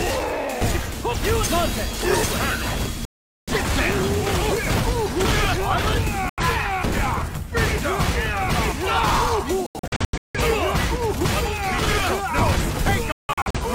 target locked! You contact!